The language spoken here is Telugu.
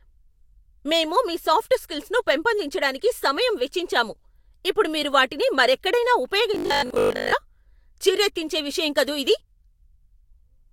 మేము మీ సాఫ్ట్ స్కిల్స్ను పెంపొందించడానికి సమయం వెచ్చించాము, ఇప్పుడు మీరు వాటిని మరెక్కడైనా ఉపయోగించాలనుకుంటున్నారా? చిర్రెత్తించే విషయం కదూ ఇది!